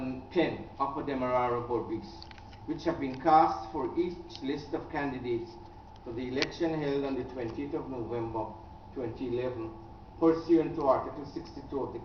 10, Upper Demerara Berbice, which have been cast for each list of candidates for the election held on the 20th of November 2011 pursuant to Article 62 of the